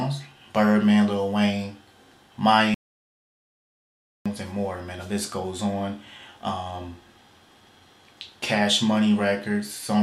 Birdman, Lil Wayne, Mya, Jones, and more. Man, the list goes on. Um, Cash Money Records, Sony